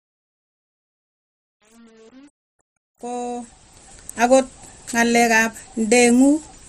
ko mainyoru. Koo akot ng'alek ap ndeng'uu